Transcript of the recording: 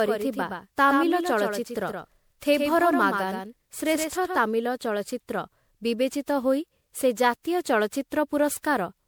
କରିଥିବା ତାମିଲ ଚଳଚ୍ଚିତ୍ର 'ଥେଭର ମାଗାନ' ଶ୍ରେଷ୍ଠ ତାମିଲ ଚଳଚ୍ଚିତ୍ର ବିବେଚିତ ହୋଇ ସେ ଜାତୀୟ ଚଳଚ୍ଚିତ୍ର ପୁରସ୍କାର